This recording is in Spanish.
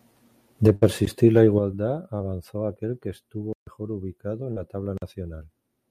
De persistir la igualdad, avanzó aquel que estuvo mejor ubicado en la tabla nacional.